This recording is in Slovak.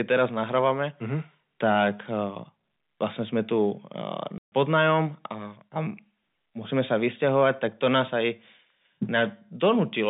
kde teraz nahrávame, uh-huh. tak uh, vlastne sme tu uh, na podnajom a, a musíme sa vysťahovať, tak to nás aj na, donutilo